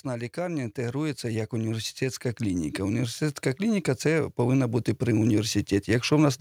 лікарня інтегрується як університетська клініка. Університетська клініка це повинна бути при університеті. Якщо в нас